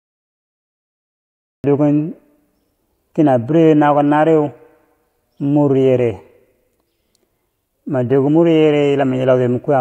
yadoken kina birewa nako naareu moryere ma doken mor yere lama yila ti ma